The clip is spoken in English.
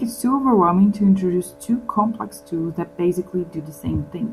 it’s too overwhelming to introduce two complex tools that basically do the same